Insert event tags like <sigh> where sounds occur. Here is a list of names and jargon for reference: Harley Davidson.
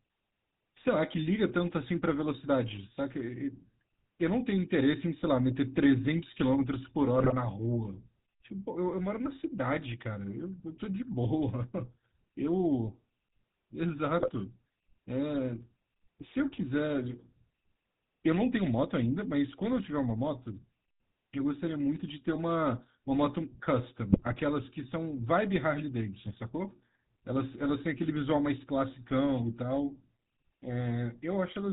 sei lá, que liga tanto assim pra velocidade, saca? E- Eu não tenho interesse em, sei lá, meter 300 quilômetros por hora na rua. Tipo, pô, eu, eu moro na cidade, cara, eu, eu tô de boa. <laughs> Eu, exato. Se eu quiser, eu não tenho moto ainda, mas quando eu tiver uma moto Eu gostaria muito de ter uma, uma moto custom, aquelas que são vibe Harley Davidson, sacou? Elas, elas têm aquele visual mais classicão e tal. É, Eu acho elas